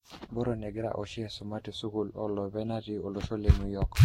Borron egire oshi asuma tesukul olopeny natii olosho le New York.